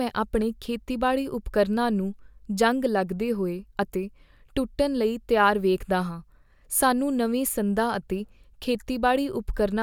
ਮੈਂ ਆਪਣੇ ਖੇਤੀਬਾੜੀ ਉਪਕਰਨਾਂ ਨੂੰ ਜੰਗ ਲੱਗਦੇ ਹੋਏ ਅਤੇ ਟੁੱਟਣ ਲਈ ਤਿਆਰ ਵੇਖਦਾ ਹਾਂ। ਸਾਨੂੰ ਨਵੇਂ ਸੰਦਾਂ ਅਤੇ ਖੇਤੀਬਾੜੀ ਉਪਕਰਨਾਂ*